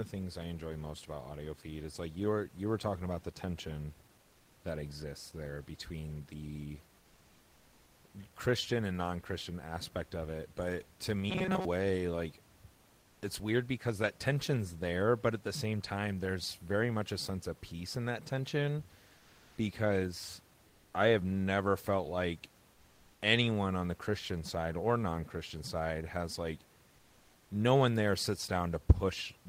the things I enjoy most about Audiofeed is like you were you were talking about the tension that exists there between the Christian and non-Christian aspect of it, but to me in a way like it's weird because that tension's there, but at the same time there's very much a sense of peace in that tension because I have never felt like anyone on the Christian side or non-Christian side has like no one there sits down to push